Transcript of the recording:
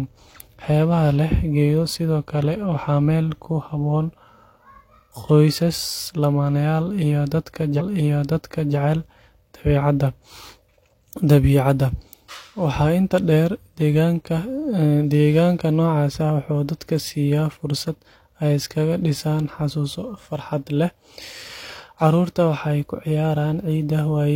Xeebaha leh geedo sidoo kale waa meel ku habboon qoysas, lamaanayaal iyo dadka jecel dabeecadda. Waxaa intaa dheer, deegaanka noocaas ah wuxuu dadka siiya fursad ay iskaga dhisaan xusuuso farxad leh. Carruurta waxay ku ciyaaraan ciidda,